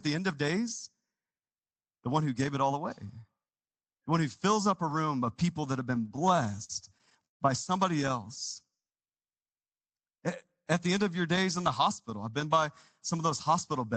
the end of days? The one who gave it all away. The one who fills up a room of people that have been blessed by somebody else. At the end of your days in the hospital, I've been by some of those hospital